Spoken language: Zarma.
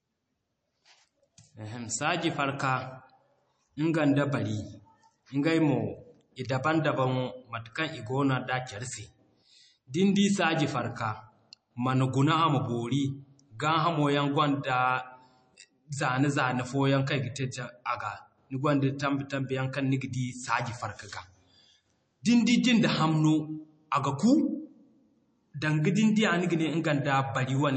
Saaji farka nga da Bari ngey mo,i daban daban ŋo mate kaŋ i goono da care se. Din d'i saaji farka, man guna ama boori, g'a hamo yaŋ gwanda zane zane fooyaŋ kaŋ i ni gwanda tombi tombi kaŋ niga di saaji farka ga. Din di jinde hamno aga kuu danga din diya niga ne ngan da bari wane